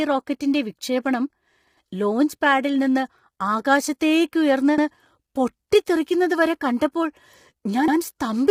റോക്കറ്റിന്‍റെ വിക്ഷേപണം ലോഞ്ച്പാഡിൽ നിന്ന് ആകാശത്തേക്ക് ഉയർന്ന് പൊട്ടിത്തെറിക്കുന്നത് വരെ കണ്ടപ്പോൾ ഞാൻ സ്തംഭിച്ചു